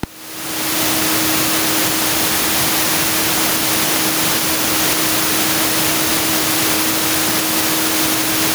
de avy agnaty lohako voalohany resaky hoe gnan'ny resaky ady, resaky rà mandriaka, zay zao raha avy agnaty lohako voalohany lafa